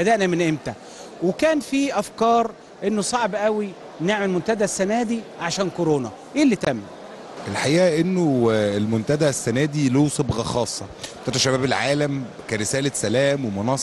بدانا من امتى وكان في افكار انه صعب قوي نعمل منتدى السنه دي عشان كورونا ايه اللي تم الحقيقه انه آه، المنتدى السنه دي له صبغه خاصه منتدى شباب العالم كرساله سلام ومنصه